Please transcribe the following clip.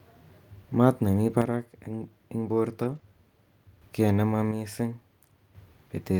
mat ne mi parak ing porto ka ne mamising petet